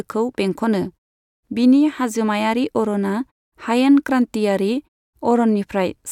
बेंखनो, बिनि हाजोमायारि अरना हायेन क्रान्तियारि अरननिफ्राय